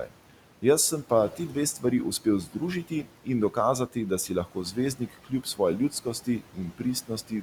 jaz sem pa ti dve stvari uspel združiti in dokazati, da si lahko zvezdnik kljub svoji ljudskosti in pristnosti